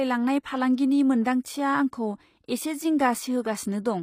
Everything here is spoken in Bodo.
दावख्लायलांनाय फालांगिनि मोनदांथिया आंखौ एसे जिंगा सिहोगासिनो दं।